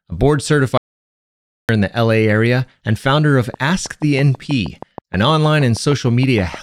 a board certified in the LA area and founder of Ask the NP an online and social media health